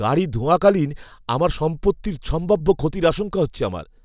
গাড়ি ধোয়াকালীন আমার সম্পত্তির সম্ভাব্য ক্ষতির আশঙ্কা হচ্ছে আমার।